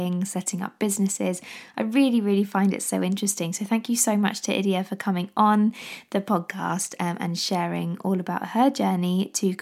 setting up businesses. I really, really find it so interesting. So, thank you so much to Idia for coming on the podcast um, and sharing all about her journey to